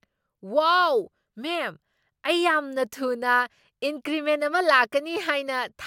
ꯋꯥꯎ, ma'am! ꯑꯩ ꯌꯥꯝꯅ ꯊꯨꯅ ꯏꯟꯀ꯭ꯔꯤꯃꯦꯟꯠ ꯑꯃ ꯂꯥꯛꯀꯅꯤ ꯍꯥꯏꯅ